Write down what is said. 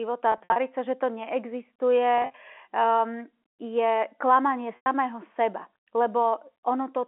života. Tváriť sa, že to neexistuje, um, je klamanie samého seba, lebo ono to